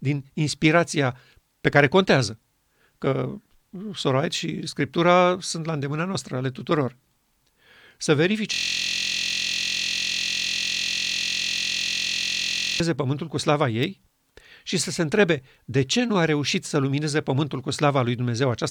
din inspirația pe care contează, că Sorait și Scriptura sunt la îndemâna noastră, ale tuturor. Să verifice lumineze pământul cu slava ei, și să se întrebe de ce nu a reușit să lumineze pământul cu slava lui Dumnezeu această